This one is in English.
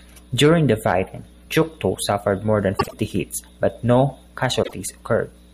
During the fighting, "Choctaw" suffered more than fifty hits, but no casualties occurred.